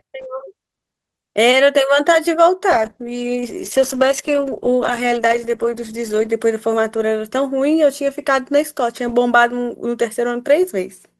Era, eu tenho vontade de voltar. E se eu soubesse que o- o- a realidade depois dos 18, depois da formatura era tão ruim, eu tinha ficado na escola. Tinha bombado no, no terceiro ano três vezes.